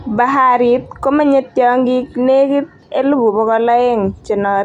Baharit komenyei tyong'ik negit 200,000 chenootin